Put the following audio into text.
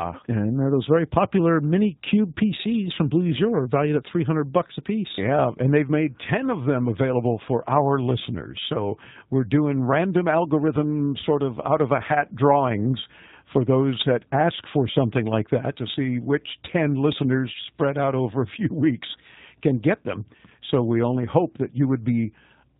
Ah. And uh, those very popular mini cube PCs from Blue Azure valued at 300 bucks a piece. Yeah, and they've made 10 of them available for our listeners. So we're doing random algorithm sort of out of a hat drawings for those that ask for something like that to see which 10 listeners spread out over a few weeks can get them. So we only hope that you would be